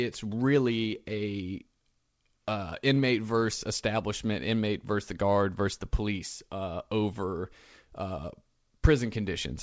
it's really a uh, inmate versus establishment, inmate versus the guard versus the police uh, over uh, prison conditions.